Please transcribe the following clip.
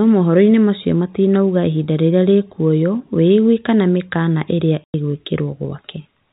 No mohoroĩnĩ macĩo matĩnaũga ĩhinda rĩrĩa rĩkũoywo, wĩigwi kana mĩkana ĩrĩa ĩgwĩkĩrwo gwake